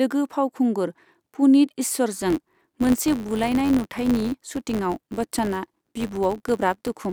लोगो फावखुंगुर पुनीत इस्सरजों मोनसे बुलायनाय नुथायनि शूटिंआव बच्चनआ बिबुआव गोब्राब दुखु